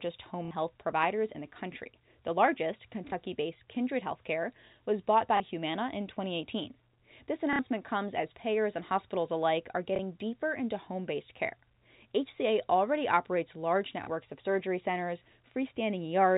largest home health providers in the country. The largest, Kentucky based Kindred Healthcare, was bought by Humana in 2018. This announcement comes as payers and hospitals alike are getting deeper into home based care. HCA already operates large networks of surgery centers, freestanding ERs,